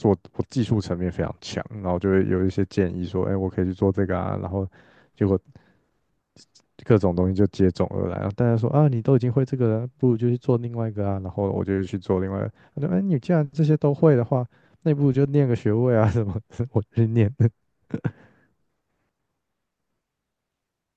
做我技术层面非常强，然后就会有一些建议说，哎、我可以去做这个啊，然后结果各种东西就接踵而来啊。大家说啊，你都已经会这个了，不如就去做另外一个啊。然后我就去做另外一个，他说，哎，你既然这些都会的话，那不如就念个学位啊什么的我去念，